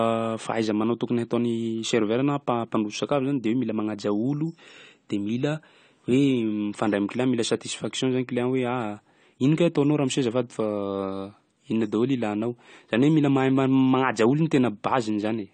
fahaiza-manao tokony ataon'ny serveur na mpa- mpandroso sakafo zany de mila magnaja olo, de mila hoe mifandray am'client, mila satisfaction zany client hoe: aah! Ino kay atao anao ramose azafady fa Ino daholo ilanao? Zany hoe mila mahay ma- magnaja olo ny tena base-ny zany e.